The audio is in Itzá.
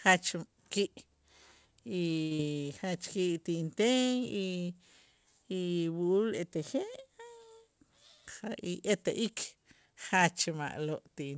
jach ki' y jach ki' ti inten y- y b'u'ul etel je' ete ik jach ma'lo' ti